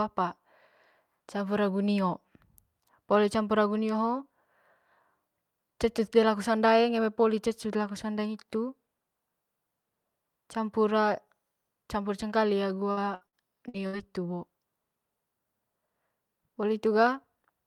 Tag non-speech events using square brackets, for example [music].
agu nio, poli campur agu nio hoo cecut di laku saung daeng eme poli laku cecut saung daeng hitu campur [hesitation] campur cengkali agu nio hitu bo poli hitu ga